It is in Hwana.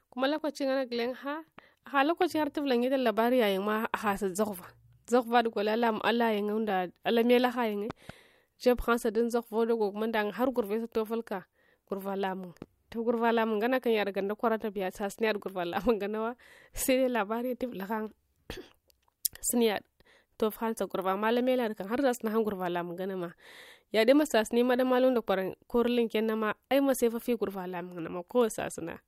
kuma lokeahiya gulenye haaha lokachiya hartavulanyer al labari yayumma ahasa dzaghuva dzaghuvade golna alayungu inda alamelhayun jebhansadun tzaghuvo dagog mandang harsa gurve satofulka gurva lamung gurva lamung nganalsam yadikam dakoratab yad sasi nayad gurva lamung nganawa sede lasariye tuvul hang sunyad tofhang sagurva ammalamelad kam harsasunsh ang guvva lamung nganamsa ya de mssasinima damalunda korul unkenn ama ai mase fafi gurva lamung namak owa sasuna